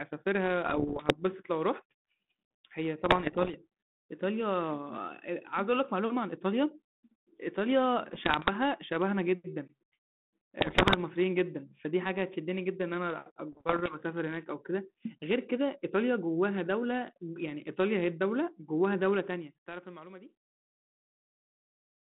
اسافرها او هتبسط لو رحت هي طبعا ايطاليا ايطاليا آه، عايز اقول لك معلومه عن ايطاليا ايطاليا شعبها شبهنا جدا آه، شبه المصريين جدا فدي حاجه هتشدني جدا ان انا اجرب اسافر هناك او كده غير كده ايطاليا جواها دوله يعني ايطاليا هي الدوله جواها دوله تانية تعرف المعلومه دي